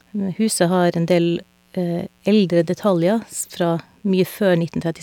Huset har har en del eldre detaljer s fra mye før nitten